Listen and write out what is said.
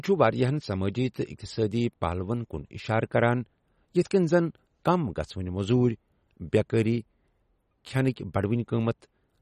چھُ وارِیاہن سمٲجی تہٕ اِقتصٲدی پہلوُہن كُن اِشارٕ كران ، یِتھہٕ كٕنہِ زن كم گژھوٕنہِ مو٘زوٗرِ ، بے٘كٲری ، كھینٕكہِ بڈوٕنہِ قٕمتھ ،